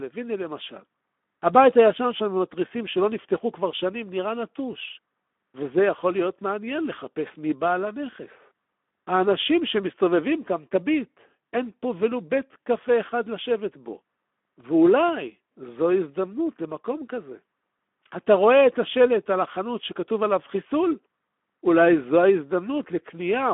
הנה למשל, הבית הישן שם עם התריסים שלא נפתחו כבר שנים נראה נטוש, וזה יכול להיות מעניין לחפש מי בעל הנכס. האנשים שמסתובבים כאן, תביט, אין פה ולו בית קפה אחד לשבת בו. ואולי, זו הזדמנות למקום כזה. אתה רואה את השלט על החנות שכתוב עליו חיסול? אולי זו ההזדמנות לקנייה